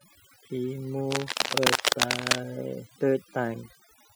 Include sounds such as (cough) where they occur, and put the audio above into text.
he moved A (unintelligible) third time